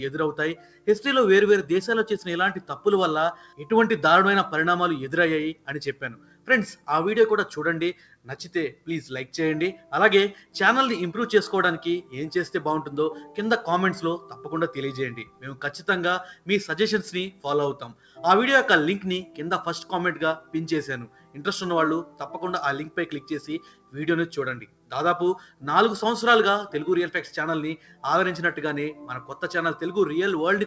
ఎదురవుతాయి హిస్టరీలో వేరువేరు దేశాల్లో చేసిన ఎలాంటి తప్పుల వల్ల ఎటువంటి దారుణమైన పరిణామాలు ఎదురయ్యాయి అని చెప్పాను ఫ్రెండ్స్ ఆ వీడియో కూడా చూడండి నచ్చితే ప్లీజ్ లైక్ చేయండి అలాగే ఛానల్ని ఇంప్రూవ్ చేసుకోవడానికి ఏం చేస్తే బాగుంటుందో కింద కామెంట్స్లో తప్పకుండా తెలియజేయండి మేము ఖచ్చితంగా మీ సజెషన్స్ని ఫాలో అవుతాం ఆ వీడియో యొక్క లింక్ని కింద ఫస్ట్ కామెంట్గా పిన్ చేశాను ఇంట్రెస్ట్ ఉన్నవాళ్ళు తప్పకుండా ఆ లింక్పై క్లిక్ చేసి వీడియోని చూడండి దాదాపు నాలుగు సంవత్సరాలుగా తెలుగు రియల్ ఫ్యాక్ట్స్ ఛానల్ని ఆదరించినట్టుగానే మన కొత్త ఛానల్ తెలుగు రియల్ వరల్డ్ని